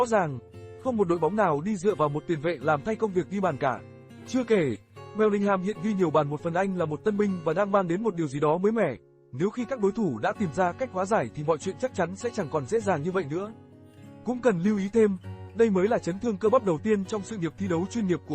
ràng, không một đội bóng nào đi dựa vào một tiền vệ làm thay công việc ghi bàn cả. Chưa kể, Bellingham hiện ghi nhiều bàn một phần Anh là một tân binh và đang mang đến một điều gì đó mới mẻ. Nếu khi các đối thủ đã tìm ra cách hóa giải thì mọi chuyện chắc chắn sẽ chẳng còn dễ dàng như vậy nữa. Cũng cần lưu ý thêm, đây mới là chấn thương cơ bắp đầu tiên trong sự nghiệp thi đấu chuyên nghiệp của